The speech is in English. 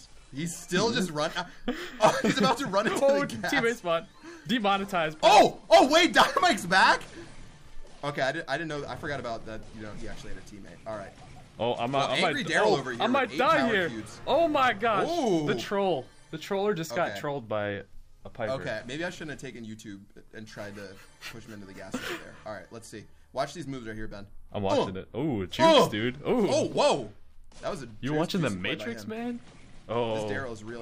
He's still just run. Oh, he's about to run into oh, the gas. teammate spot. Demonetized. Bro. Oh! Oh wait, Dynamite's back. Okay, I, did, I didn't know. I forgot about that. You know, he actually had a teammate. All right. Oh, I'm well, I might, Darryl oh, I might oh, die here. Feuds. Oh my gosh, Ooh. the troll. The troller just okay. got trolled by a piper. Okay, maybe I shouldn't have taken YouTube and tried to push him into the gas right there. All right, let's see. Watch these moves right here, Ben. I'm watching oh. it. Oh, juice, oh. dude. Oh. Oh, whoa. That was a. You watching the Matrix, man? Oh. This Darryl is real